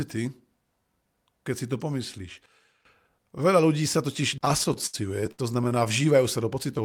pocity, keď si to pomyslíš? Veľa ľudí sa totiž asociuje, to znamená vžívajú sa do pocitov